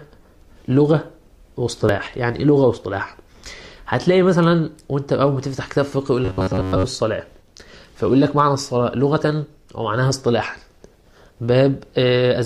لغه واصطلاح يعني ايه لغه واصطلاح هتلاقي مثلا وانت اول ما تفتح كتاب فقه يقول لك مثلا باب الصلاه فيقول لك معنى الصلاه لغه ومعناها اصطلاحا باب آه،